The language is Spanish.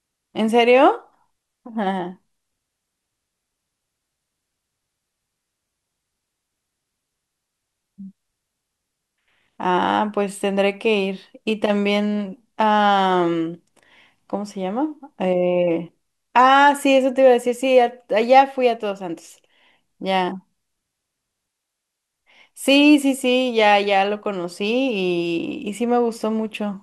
¿En serio? Ajá. Ah, pues tendré que ir. Y también, am, ¿cómo se llama? Eh, ah, sí, eso te iba a decir. Sí, a- allá fui a Todos Santos. Ya. Sí, sí, sí, ya, ya lo conocí y, y sí me gustó mucho.